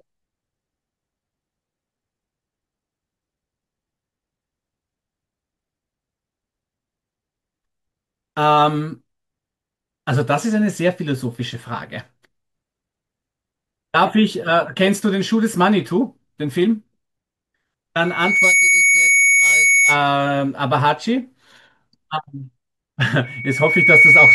ähm, also das ist eine sehr philosophische Frage. Darf ich, äh, kennst du den Schuh des Manitou, den Film? Dann antworte ich jetzt als ähm, Abahachi. Jetzt hoffe ich, dass das auch